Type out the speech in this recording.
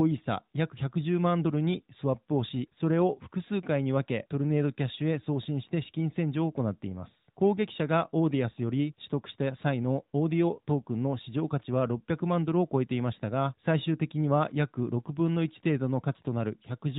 イーサ、約110万ドルにスワップをし、それを複数回に分け、トルネードキャッシュへ送信して資金洗浄を行っています。攻撃者がオーディアスより取得した際のオーディオトークンの市場価値は600万ドルを超えていましたが、最終的には約6分の1程度の価値となる110